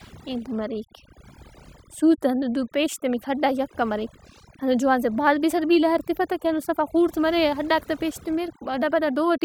انت مریک سُو تہ ہندن دہن پیش تمک ہڈ آن یکہ مریک۔ ہندن جوان بھاز بِسر بھی لہر تِفہ تہ کہ صفا خوڑت مرے ہڈاک تہ پیش تمر۔ پدا دوٹی